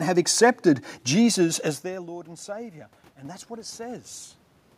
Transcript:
have accepted Jesus as their Lord and Savior. And that's what it says.